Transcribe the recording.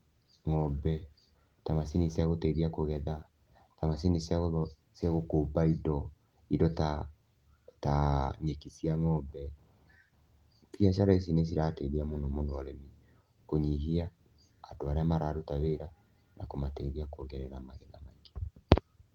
ng'ombe, ta macini cia gũteithia kũgetha, ta macini cia gũkũmba indo, indo ta ta nyeki cia ng'ombe. Biacara ici nĩcirateithia mũno mũno arĩmi kũnyihia andũ arĩa mararuta wĩra na kũmateithia kuongerera magetha.